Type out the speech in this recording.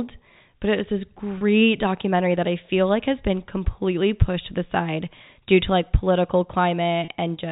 but it was this great documentary that I feel like has been completely pushed to the side due to like political climate and